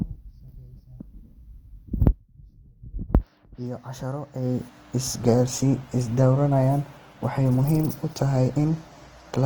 iskaashiga ardayda, iyagoo si wadajir ah uga shaqeeya mashruucyo iyo casharro ay isweydaarsadaan. Waxaa muhiim ah in